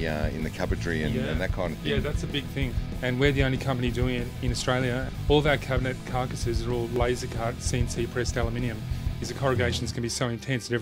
uh, in the cupboardry and, yeah. and, that kind of thing. Yeah, that's a big thing. And we're the only company doing it in Australia. All of our cabinet carcasses are all laser cut CNC pressed aluminium. Is the corrugations can be so intense that